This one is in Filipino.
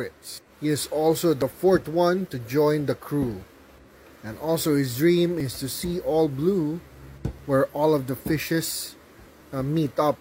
Pirates. He is also the fourth one to join the crew. And also his dream is to see all blue where all of the fishes uh, meet up